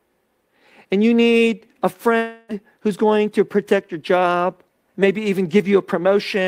and you need a friend who's going to protect your job, maybe even give you a promotion,